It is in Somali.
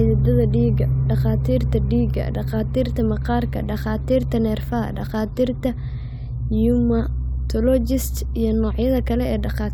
xididdada dhiigga, dhakhaatiirta dhiigga, dhakhaatiirta maqaarka, takhaatiirta neerfaha, dhakhaatiirta rheumatologists, iyo noocyada kale ee